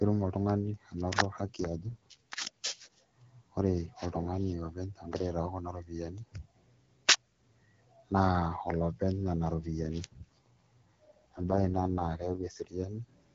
ketum oltung'ani aanoto haki ajo ore oltung'ani openy ogira aitau Kuna ropiyiani naa olopeny Nena ropiyiani, embaye ina naa keyau eseriani